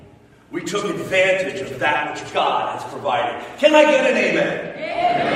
we took advantage of that which God has provided. Can I get an amen?